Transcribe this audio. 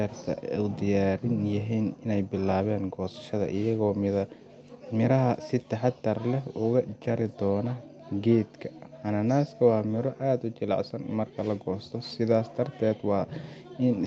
beerta ay diyaar u yihiin in ay bilaabaan goosashada, iyagoo midhaha si taxaddar leh uga jari doona geedka . Cananaaska waa miro aad u jilicsan marka la goosto, sidaas darteed waa in